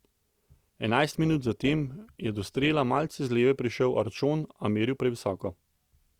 Enajst minut zatem je do strela malce z leve prišel Arčon, a meril previsoko.